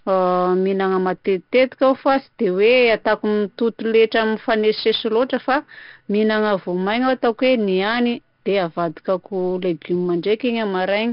a mihignana matetitetika aho fa tsy dia hoe ataoko mitoto letra mifanesisesy loatra fa mihignana voamaina aho ataoko hoe niagny dia avadikako legioma ndreiky igny amaraigny